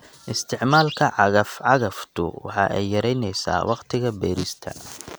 Isticmaalka cagaf-cagaftu waxa ay yaraynaysaa wakhtiga beerista.